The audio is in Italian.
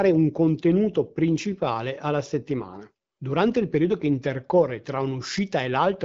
un contenuto principale alla settimana. Durante il periodo che intercorre tra un'uscita e l'altra